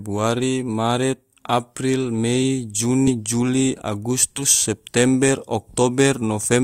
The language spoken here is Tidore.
februari, maret, april, mei, juni, juli, agustus, september, oktober, november,